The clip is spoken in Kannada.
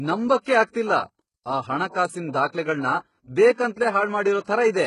ನಂಬಕ್ಕೇ ಆಗ್ತಿಲ್ಲ! ಆ ಹಣಕಾಸಿನ್ ದಾಖ್ಲೆಗಳ್ನ ಬೇಕಂತ್ಲೇ ಹಾಳ್ಮಾಡಿರೋ ಥರ ಇದೆ!